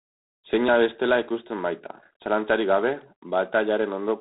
Zeina bestela ikusten baita, zalantzarik gabe, batailaren ondoko